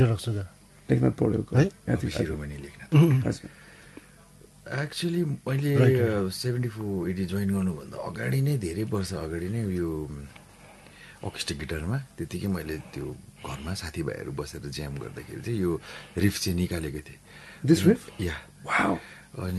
रक्सुका लेखनाथ पौडेलको है एक्चुली मैले seventy four AD join गर्नुभन्दा अगाडि नै धेरै वर्ष अगाडि नै यो अकिस्टिक um, गिटारमा त्यतिकै मैले त्यो घरमा साथीभाइहरू बसेर ज्याम गर्दाखेरि चाहिँ यो रिफ चाहिँ निकालेको थिएँ दिस रिफ या अनि